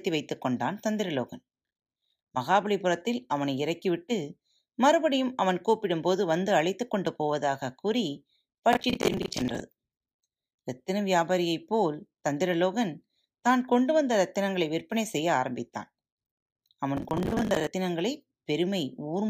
வைத்துக் கொண்டான் தந்திரலோகன் மகாபலிபுரத்தில் அவனை இறக்கிவிட்டு மறுபடியும் அவன் கூப்பிடும்போது வந்து அழைத்து கொண்டு போவதாக கூறி பட்சி திரும்பிச் சென்றது ரத்தின வியாபாரியைப் போல் தந்திரலோகன் தான் கொண்டு வந்த ரத்தினங்களை விற்பனை செய்ய ஆரம்பித்தான் அவன் கொண்டு வந்த ரத்தினங்களை பெருமை ஊர்